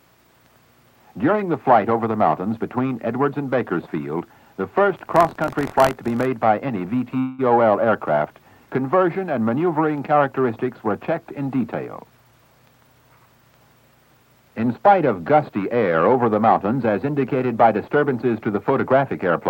During the flight over the mountains between Edwards and Bakersfield, the first cross-country flight to be made by any VTOL aircraft, Conversion and maneuvering characteristics were checked in detail. In spite of gusty air over the mountains, as indicated by disturbances to the photographic